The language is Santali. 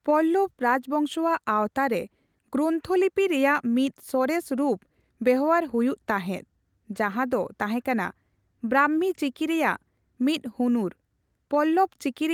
ᱯᱚᱞᱞᱚᱵᱽ ᱨᱟᱡᱽ ᱵᱚᱝᱥᱚᱣᱟᱜ ᱟᱣᱛᱟ ᱨᱮ, ᱜᱨᱚᱱᱛᱷᱚ ᱞᱤᱯᱤ ᱨᱮᱭᱟᱜ ᱢᱤᱫ ᱥᱚᱨᱮᱥ ᱨᱩᱯ ᱵᱮᱣᱦᱟᱨ ᱦᱩᱭᱩᱜ ᱛᱟᱦᱮᱸᱫ, ᱡᱟᱦᱟᱸ ᱫᱚ ᱛᱟᱦᱮᱸᱠᱟᱱᱟ ᱵᱨᱟᱢᱢᱤ ᱪᱤᱠᱤ ᱨᱮᱭᱟᱜ ᱢᱤᱫ ᱦᱩᱱᱩᱨ, ᱯᱚᱞᱞᱚᱵᱽ ᱪᱤᱠᱤ